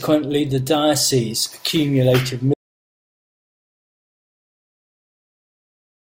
Consequently, the diocese accumulated